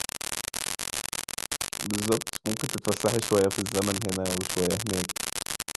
بالظبط ممكن تتفسحي شوية في الزمن هنا وشوية هناك